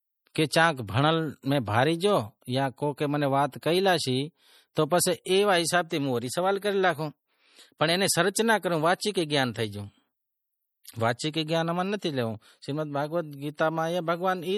کہ چاں بھنڑل میں بھانڑی گیو یا کو کہے مناں وات کہی لاشے تو ایوا حساب سیں امیں سوال کرے راکھوں پر انیں سرچ نا کروں واچک گیاں تھی گیو،